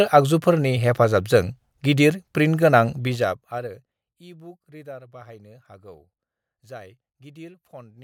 आगजुफोरनि हेफाजाबजों गिदिर-प्रिन्टगोनां बिजाब आरो ई-बुक रीडार बाहायनो हागौ जाय गिदिर फन्टनि